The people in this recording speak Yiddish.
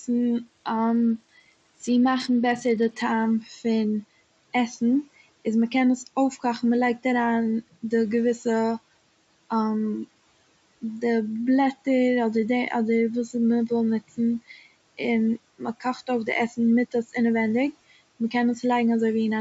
צו מאכן בעסער די טעם פון עסן איז מ'קען עס אויפקאכן מ'לייגט אריין די געוויסע די בלעטער אדער וואס מ'וויל נוצן, און מ'קאכט אויף די עסן מיט עס אינעווענדיג, מ'קען עס לייגן אזוי ווי אין א